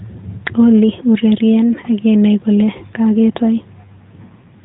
Olly, ureryen akinai kole kaketai.